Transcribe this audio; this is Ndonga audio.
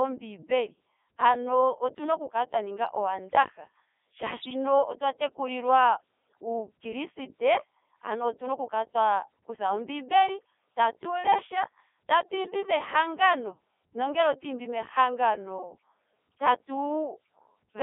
ombiibeli. ano otuna oku kala twa ninga owandaha molwaashoka otwa tekulilwa uukriste. ano otuna oku kala twa kutha ombiibeli. tatu lesha. tatu imbi mehangano. nongele otwa imbi mehangano tatu